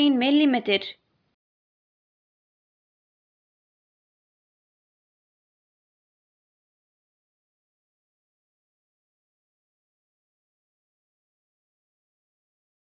ملم